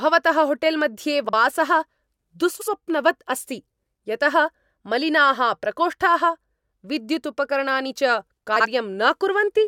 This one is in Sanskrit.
भवतः होटेल्मध्ये वासः दुःस्वप्नवद् अस्ति यतः मलिनाः प्रकोष्ठाः, विद्युदुपकरणानि च कार्यं न कुर्वन्ति।